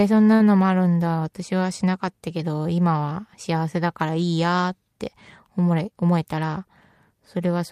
ー、そんなのもあるんだ。私はしなかったけど、今は幸せだからいいやって思え思えたら、それはそ